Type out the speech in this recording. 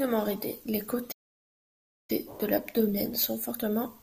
ridé, les côtés de l'abdomen sont fortement